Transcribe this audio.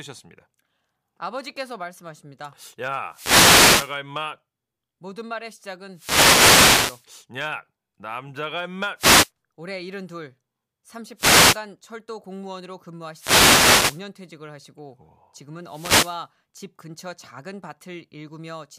되셨습니다. 아버지께서 말씀하십니다. 야, 남자가 임마. 모든 말의 시작은 언제나 같죠. 야, 남자가 임마. 올해 72. 38년간 철도 공무원으로 근무하시다가 정년퇴직을 하시고 지금은 어머니와 집 근처 작은 밭을 일구며